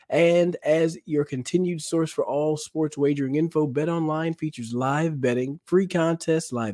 And as your continued source for all sports wagering info, Bet Online features live betting, free contests, live